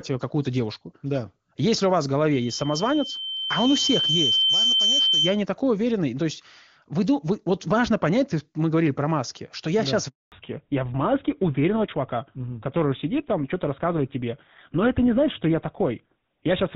э, какую-то девушку. Да. Если у вас в голове есть самозванец, а он у всех есть, важно понять, что я не такой уверенный. То есть вы, вы, вот важно понять, мы говорили про маски, что я да. сейчас маске. Я в маске уверенного чувака, угу. который сидит там, что-то рассказывает тебе. Но это не значит, что я такой. Я сейчас